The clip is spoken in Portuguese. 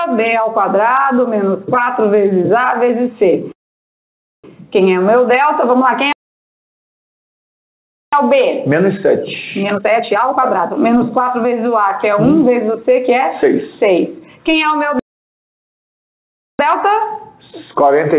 B ao quadrado, menos 4 vezes A vezes C. Quem é o meu delta? Vamos lá, quem é o B? Menos 7. Menos 7 ao quadrado. Menos 4 vezes o A, que é 1, hum. vezes o C, que é 6. 6. Quem é o meu delta?